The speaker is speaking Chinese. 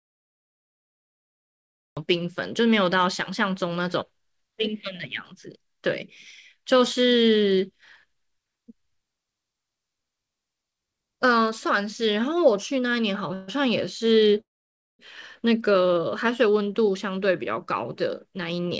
缤纷，就没有到想象中那种缤纷的样子。对，就是嗯、呃算是。然后我去那一年好像也是那个海水温度相对比较高的那一年。